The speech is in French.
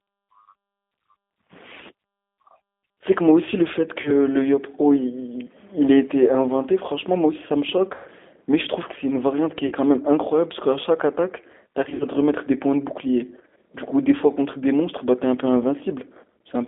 C'est que moi aussi, le fait que le o il, il ait été inventé, franchement, moi aussi, ça me choque. Mais je trouve que c'est une variante qui est quand même incroyable, parce qu'à chaque attaque, t'arrives à te remettre des points de bouclier. Du coup, des fois, contre des monstres, bah, t'es un peu invincible. C'est un